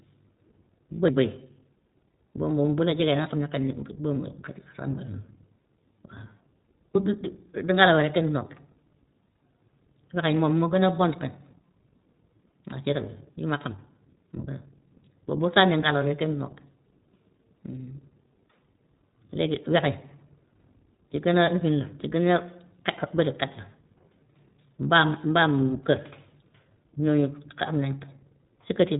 bë- bëy boobu moom bu la jegee danga xam ne xet bi boobu mooy xet waaw dangaa rawale kenn du nokki wexeñ moom moo gën a bon xet waa ci rab yi yi ma xam. Boobu bu sànnee ngelaw rek kenn du nokki léegi wexeñ ki gën a kii la ki gën a xet bari xet la, mbaam mbaam kër ñooñu xet nañ, siketi